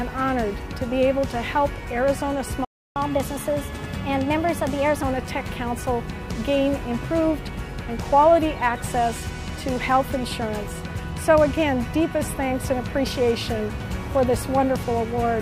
and honored to be able to help Arizona small businesses and members of the Arizona Tech Council gain improved and quality access to health insurance. So again, deepest thanks and appreciation for this wonderful award